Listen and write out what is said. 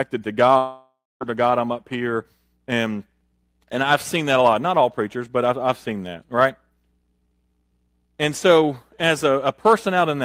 to God. to God. I'm up here, and and I've seen that a lot. Not all preachers, but I've, I've seen that, right? And so, as a, a person out in the